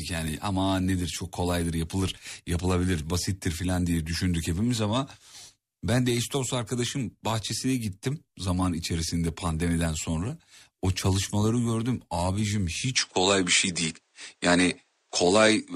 Yani ama nedir çok kolaydır yapılır yapılabilir basittir filan diye düşündük hepimiz ama ben de eş dost arkadaşım bahçesine gittim zaman içerisinde pandemiden sonra o çalışmaları gördüm. Abicim hiç kolay bir şey değil. Yani kolay